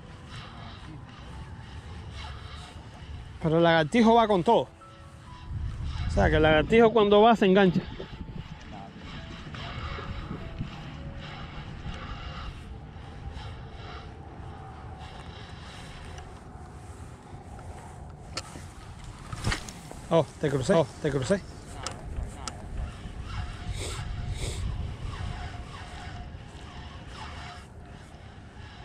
Pero el lagartijo va con todo. O sea, que el lagartijo cuando va se engancha. Oh, te crucé.